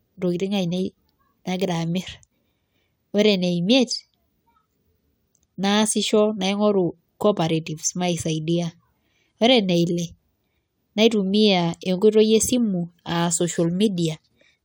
ntokitin ainei nagira amir. ore ene imiet naasisho naingoru, cooperatives misaidia. ore eneile naitumiae enkoitoi esimu aa social media